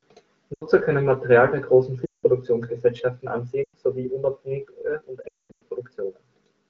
Nutzer können Material der großen Filmproduktionsgesellschaften ansehen sowie unabhängige und eigene Produktionen.